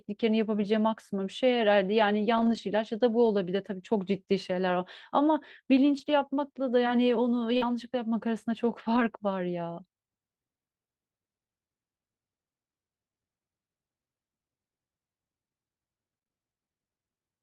tekniklerini yapabileceği maksimum şey herhalde. Yani yanlış ilaç ya da bu olabilir. Tabii çok ciddi şeyler o. Ama bilinçli yapmakla da yani onu yanlışlıkla yapmak arasında çok fark var ya.